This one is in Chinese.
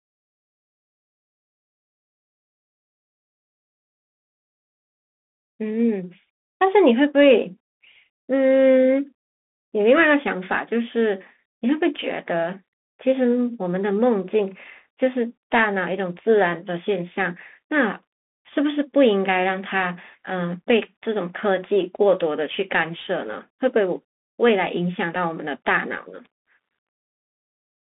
嗯，但是你会不会？嗯，有另外一个想法就是，你会不会觉得，其实我们的梦境就是大脑一种自然的现象，那是不是不应该让它，嗯、被这种科技过多的去干涉呢？会不会未来影响到我们的大脑呢？